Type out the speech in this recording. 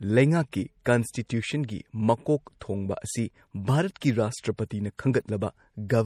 ꯂꯩꯉꯥꯛꯀꯤ ꯀꯟꯁꯇꯤꯇ꯭ꯌꯨꯁꯟꯒꯤ ꯒꯤ ꯃꯀꯣꯛ ꯊꯣꯡꯕ ꯑꯁꯤ ꯚꯥꯔꯠꯀꯤ ꯔꯥꯁꯇ꯭ꯔꯄꯇꯤꯅ ꯈꯟꯒꯠꯂꯕ